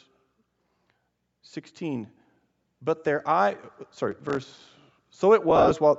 16, but their eye, sorry, verse so it was while